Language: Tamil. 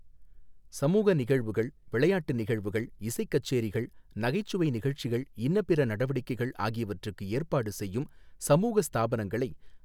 சமூக நிகழ்வுகள், விளையாட்டு நிகழ்வுகள், இசைக் கச்சேரிகள், நகைச்சுவை நிகழ்ச்சிகள், இன்னபிற நடவடிக்கைகள் ஆகியவற்றுக்கு ஏற்பாடு செய்யும் சமூக ஸ்தாபனங்களை